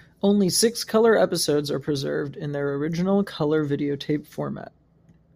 Only six colour episodes are preserved in their original colour videotape format.